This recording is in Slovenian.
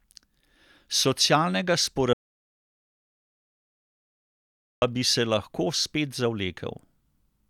Socialnega sporazuma pa bi se lahko spet zavlekel.